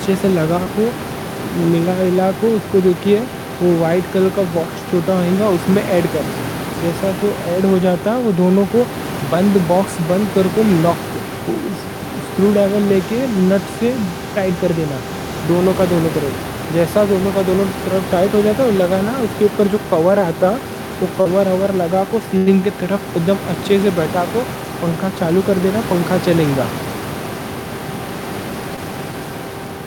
سے لگا کو ملا کو۔ اس کو جو کی ہے وہ وائٹ کلر کا باکس چھوٹا ہونگا، اس میں ایڈ کرنا، جیسا ایڈ ہو جاتا وہ دونوں کو بند، باکس بند کر کو۔ اسکرو ڈرایور لے کو نٹ سے ٹائٹ کر دینا دونوں کا دونوں طرف، جیسا دونوں کا دونوں طرف ٹائٹ ہو جاتا، لگا پیچ۔ اس کے اوپر جو کور آتا، وہ کور لگا کو سیلنگ کے طرف اچھے سے بیٹھا کو پنکھا چالو کر دینا، پنکھا چلیں گا۔